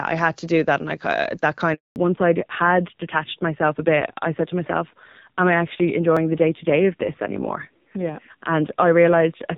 I had to do that. And I, that kind once I had detached myself a bit, I said to myself, am I actually enjoying the day to day of this anymore? Yeah. And I realized, I